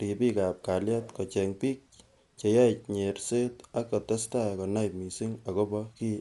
ribik ab kalyet kocheng bik cheyoei nyerset ak kotestai konai missing akobo ki